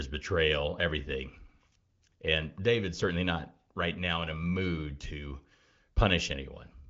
betrayal, everything. And David's certainly not right now in a mood to punish anyone,